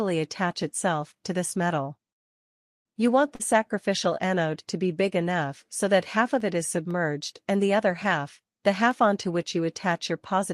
attach itself to this metal. You want the sacrificial anode to be big enough so that half of it is submerged and the other half, the half onto which you attach your positive